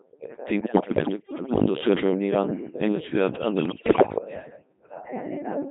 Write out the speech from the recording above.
Dignatarios de todo el mundo se reunirán en la ciudad andaluza.